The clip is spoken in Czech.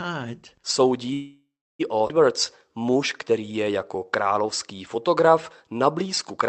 had. Soudí Arthur Edwards, muž, který je jako královský fotograf na blízku